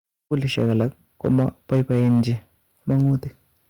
Sugulishek alak komapoipoenchi mong'utik